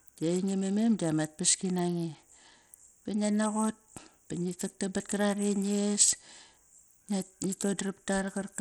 Ainge me mem diamat paski nange. Va nguat naqot ba ngi taktam bat karare nges Ngi todrapta na qarkanga